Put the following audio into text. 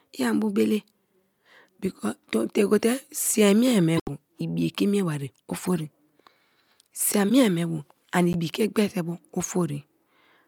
tie gote sii nue nu bo ibi e ke mie barie ofori sii mie ba bu ani ibike gbete bo ofori